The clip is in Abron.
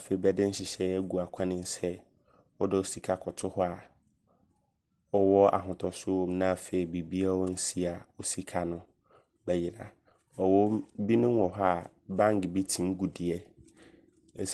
afei bɛde nhyehyɛyɛ agu akwanem sɛ wode wo sika kɔto hɔ a wowɔ ahotosoɔ wɔm. Na afei bibiaa ɔnsi wo sika no bɛyera. Ɔwom binom wɔ hɔ a bank bi tim gu deɛ